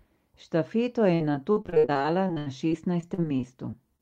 Štafeto je nato predala na šestnajstem mestu.